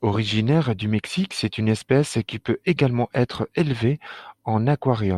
Originaire du Mexique, c'est une espèce qui peut également être élevée en aquarium.